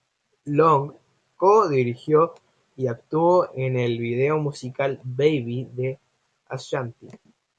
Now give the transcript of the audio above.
Long co-dirigió y actuó en el video musical "Baby" de Ashanti.